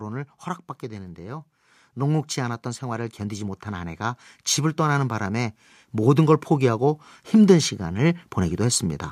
결혼을 허락받게 되는데요. 녹록지 않았던 생활을 견디지 못한 아내가 집을 떠나는 바람에 모든 걸 포기하고 힘든 시간을 보내기도 했습니다.